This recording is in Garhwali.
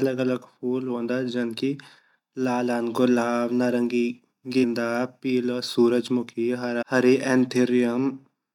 अलग-अलग फूल वोंद जन की लाल रंगा गुलाब ,नारंगी रंगो गेंदा ,पीलू सूरजमुखी अर हरी एंथेलियम